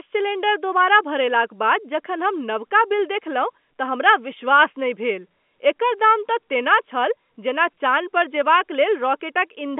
Cylinder दोबारा भरेलाक बाद जखन हम नवका बिल देखलहुँ त हमरा विश्वास नहि भेल । एकर दाम तँ तेना छल जेना चान पर जेबाक लेल राकेटक